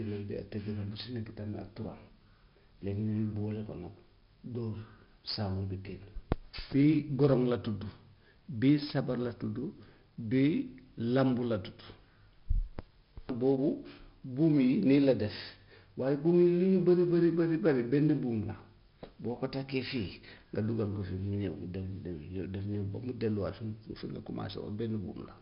tëgginam, bii ak tëgginam bu si nekk tamit ak turam, léegi ñu boole ko nag dóor sound bi génn. Nii goron la tudd, bii sabar la tudd, bii làmb la tudd, boobu buum yi nii la def, waaye buum yi lu ñu bari bari bari bari benn buum la, boo ko takkee fii, nga dugal ko fii mu ñëw dem dem nga def nag ba mu delluwaat fi mu fi nga commencer woon, benn buum la